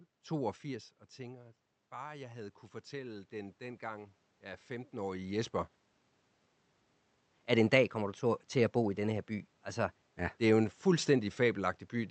82 og tænker, bare jeg havde kunne fortælle den dengang, jeg er 15 i Jesper, at en dag kommer du til at bo i denne her by. Altså, ja. det er jo en fuldstændig fabelagtig by. Det,